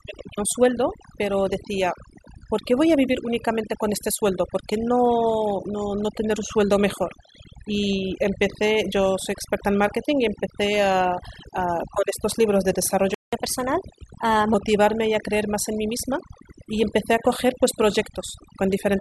Yo tenía un sueldo, pero decía, ¿por qué voy a vivir únicamente con este sueldo? ¿Por qué no, no, no tener un sueldo mejor? Y empecé, yo soy experta en marketing y empecé a, a- con estos libros de desarrollo personal a motivarme y a creer más en mí misma y empecé a coger pues proyectos con diferentes